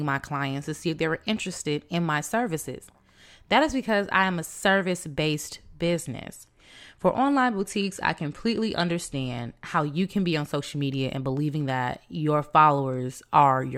my clients to see if they were interested in my services. That is because I am a service based business. For online boutiques, I completely understand how you can be on social media and believing that your followers are your